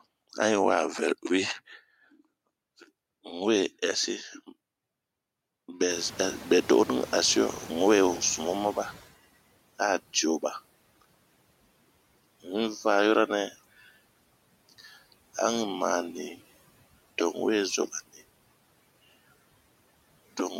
n'yi vɛ uwi, bɛdo'onu n'asi, nwe sumu maba ,a dioba, n'yi va yurɔ nɛ,a n'ma ni, to n'we